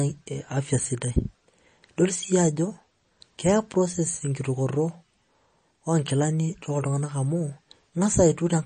afya sidai nidil si ajo kesidai enkitukoto onkilani amu ingas aituku tenkare